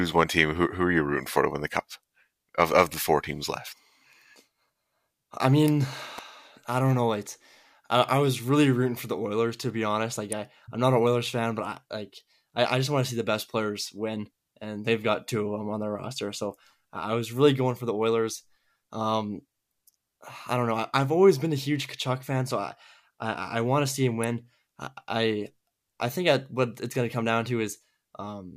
one team, who who are you rooting for to win the cup? of of the four teams left? I mean, I don't know. It's I, I was really rooting for the Oilers to be honest. Like I, I'm not an Oilers fan, but I like I, I just want to see the best players win, and they've got two of them on their roster. So I was really going for the Oilers. Um, I don't know. I, have always been a huge Tkachuk fan, so I I, I want to see him win. I I, I think I, what it's going to come down to is um,